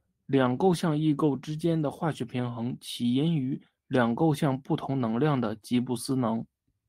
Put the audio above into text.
两构象异构之间的化学平衡起因于两构象不同能量的吉布斯能。